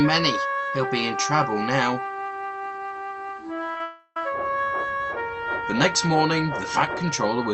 many. He'll be in trouble now. The next morning, the Fat Controller